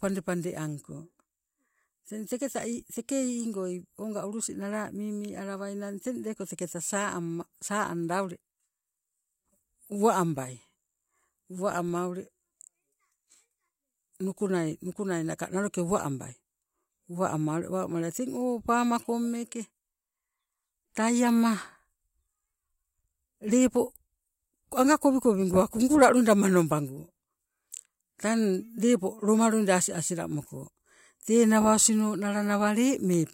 pandepade angko teng teketa ii teke iigoi ulusi nala mimialawainang teng leko teketa saa amma saa anda ule uwa ambai, uwa ama ule nukunai, nukunai naloke uwa ambai uwa ama ule wau maliai. Teng o pama kong meeke taiama lepo anga kowikowingoa kungula loida mannobago, tang lepo loma loida asi asilamoko tenawa osino nala nawa leemepa,